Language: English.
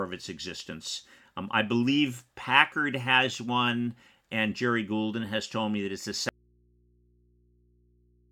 of its existence. Um, I believe Packard has one, and Jere Guldin has told me that it's essentially unscannable.